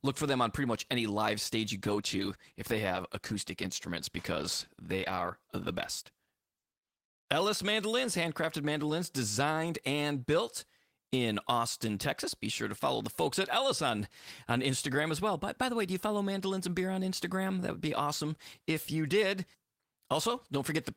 look for them on pretty much any live stage you go to if they have acoustic instruments because they are the best. Ellis Mandolins, handcrafted mandolins designed and built in Austin, Texas. Be sure to follow the folks at Ellis on, on Instagram as well. By, by the way, do you follow Mandolins and Beer on Instagram? That would be awesome if you did. Also, don't forget the